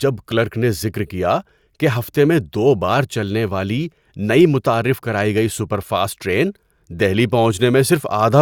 جب کلرک نے ذکر کیا کہ ہفتے میں دو بار چلنے والی، نئی متعارف کرائی گئی سپر فاسٹ ٹرین دہلی پہنچنے میں صرف آدھا